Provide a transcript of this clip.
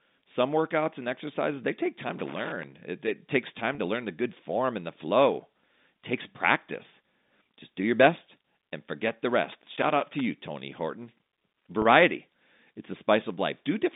Some workouts and exercises, they take time to learn. It, it takes time to learn the good form and the flow. It takes practice. Just do your best and forget the rest. Shout out to you, Tony Horton. Variety. It's the spice of life. Do different